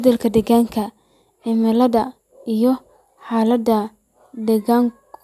deegaanka: Cimilada iyo xaaladaha daaqgu